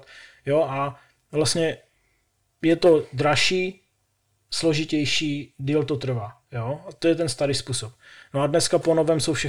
jo, a vlastně je to dražší, složitější, díl to trvá, jo, a to je ten starý způsob. No a dneska po novém jsou všechny